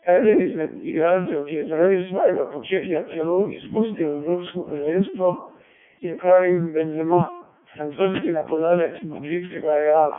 Eden izmed igralcev, ki je zaradi svojega početja celo izpustil evropsko prvenstvo, je Karim Benzema, francoski napadalec madridskega Reala.